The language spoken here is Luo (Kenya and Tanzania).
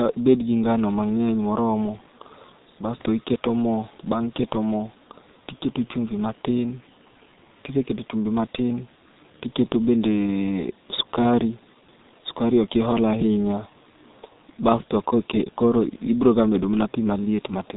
bedgi ngano mang'eny moromo, basto iketo mo. Bang' keto mo tiketo chumvi matin, kise keto chumbi matin, tiketo bende sukari, sukari okihol ahinya. Basto ko ki koro ibro ga medo mana pi maliet matin.